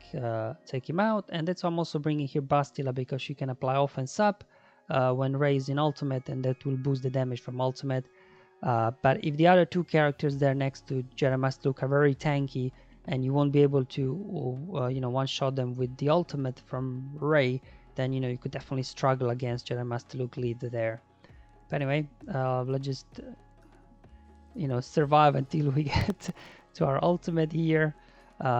uh, take him out and that's why I'm also bringing here Bastila because she can apply offense up uh, when Rey is in ultimate and that will boost the damage from ultimate uh, but if the other two characters there next to Jedi Master Luke are very tanky and you won't be able to, uh, you know, one shot them with the ultimate from Rey, then, you know, you could definitely struggle against Jedi Master Luke lead there. But anyway, uh, let's just, you know, survive until we get to our ultimate here.